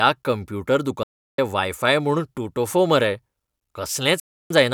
ह्या कंप्युटर दुकानांतलें वायफाय म्हूण टोटोफो मरे. कसलेंच जायना